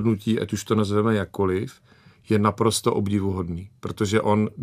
rozhodnutí, ať už to nazveme jakkoliv, je naprosto obdivuhodný, protože on